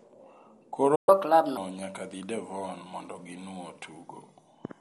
Koro klabno nyaka dhi Devon mondo ginuo tugo.